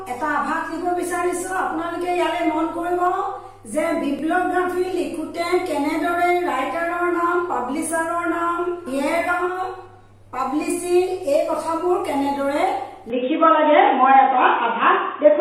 এটা আভাস দিব বিচাৰিছো আপোনালোকে ইয়ালৈ মন কৰিব যে বিপ্লগ্ৰাফী লিখোতে কেনেদৰে ৰাইটাৰৰ নাম পাব্লিছাৰৰ পাব্লিশিং এই কথাবোৰ কেনেদৰে লিখিব লাগে মই এটা আভাস